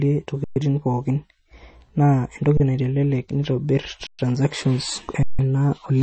tokiting pookin naa entoki naitelelek neitobir transactions ena